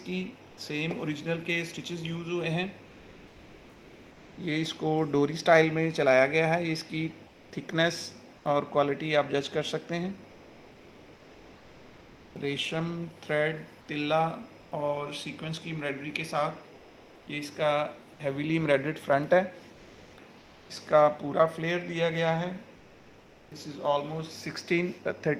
इसकी same original के stitches use हुए हैं ये इसको डोरी स्टाइल में चलाया गया है इसकी थिकनेस और क्वालिटी आप जज कर सकते हैं रेशम थ्रेड तिल्ला और सीक्वेंस की एम्ब्रॉयडरी के साथ ये इसका हैवीली एम्ब्रॉयडेड फ्रंट है इसका पूरा फ्लेयर दिया गया है दिस इज़ ऑलमोस्ट सिक्सटीन